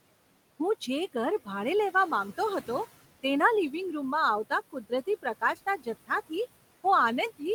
હું જે ઘર ભાડે લેવા માંગતો હતો તેના લિવિંગ રૂમમાં આવતા કુદરતી પ્રકાશના જથ્થાથી હું આનંદથી